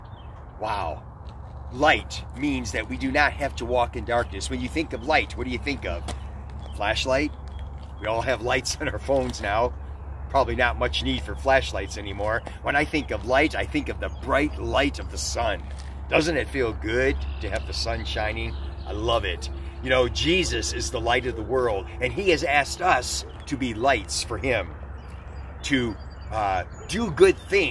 Wow. Light means that we do not have to walk in darkness. When you think of light, what do you think of? A flashlight? We all have lights on our phones now. Probably not much need for flashlights anymore. When I think of light, I think of the bright light of the sun. Doesn't it feel good to have the sun shining? I love it. You know, Jesus is the light of the world, and he has asked us to be lights for him, to uh, do good